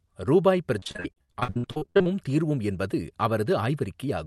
ரூபாய் பிரச்சினை அதன் தோற்றமும் தீர்வும் என்பது அவரது ஆய்வறிக்கையாகும்.